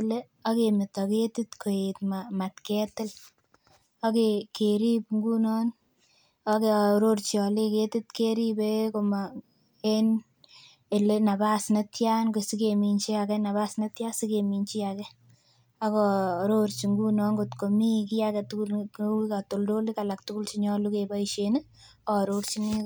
akemeto ketit koet matketil akerip ngunon ak aarorchi alei ketit keribe en ele nafas netyan sikeminji age nafas netyan sikeminji age ak aarorchi ngunon ngot komii kiy aketugul neuu katoltolik alak tugul chenyolu keboisien ih aarorchini